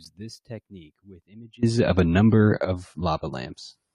this technique with images of a number of lava lamps.